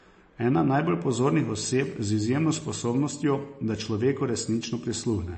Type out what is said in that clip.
Ena najbolj pozornih oseb z izjemno sposobnostjo, da človeku resnično prisluhne.